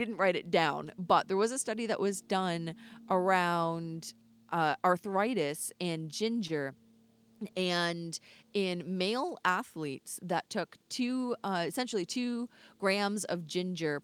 didn't write it down, but there was a study that was done around uh, arthritis and ginger. And in male athletes that took two, uh, essentially two grams of ginger